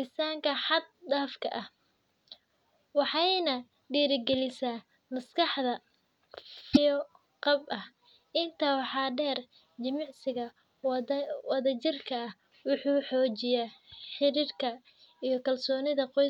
miisaanka xad dhaafka ah, waxayna dhiirrigelisaa maskax fayo qab ah. Intaa waxaa dheer, jimicsiga wadajirka ah wuxuu xoojiyaa xiriirka iyo kalsoonida